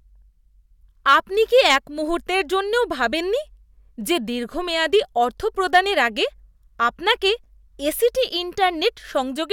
আপনি কি এক মুহূর্তের জন্যও ভাবেননি যে দীর্ঘমেয়াদী অর্থ প্রদানের আগে আপনাকে এসিটি ইন্টারনেট সংযোগের